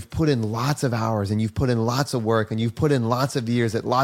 you've put in lots of hours, and you've put in lots of work, and you've put in lots of years at lots